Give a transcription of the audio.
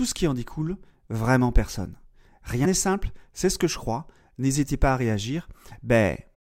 ce qui en découle, vraiment personne. Rien n'est simple, c'est ce que je crois, n'hésitez pas à réagir. Ben,